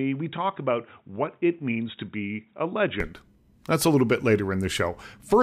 me, we talk about what it means to be a legend that's a little bit later in the show. First,